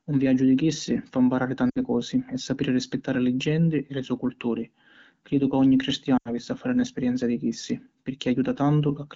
Un viaggiu di chissi fa mparari tanti cosi e sapiri rispittari li genti e li so' culturi. Cridu ca ogni cristianu avissi a fari na esperienza di chissi pirchì ajuta tantu a